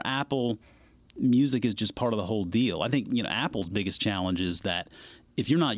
Apple, music is just part of the whole deal. I think you know Apple's biggest challenge is that if you're not